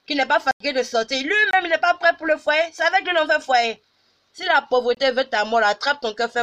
qui n'est pas fatigué de sortir, lui-même, il n'est pas prêt pour le foyer, C'est avec que l'on foyer. Si la pauvreté veut ta mort, attrape ton cœur, fais